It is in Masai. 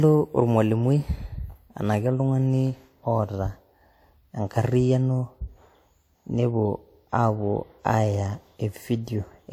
Elo ormwalimui anaake oltungani oota enkariyano nepo aaku aaya evideo